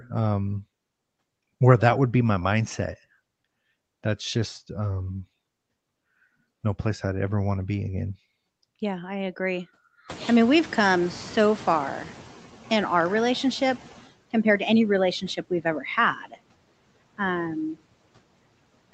um, where that would be my mindset. That's just, um, no place I'd ever want to be again. Yeah, I agree. I mean, we've come so far in our relationship compared to any relationship we've ever had um,